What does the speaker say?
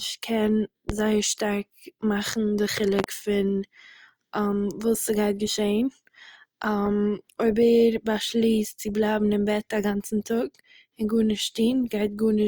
קען זייער שטארק מאכן דער חילוק פון וואס ס'גייט געשען אויב ער באשליסט צו בלייבן אין בעט א גאנצן טאג און גארנישט טוהן, גייט גארנישט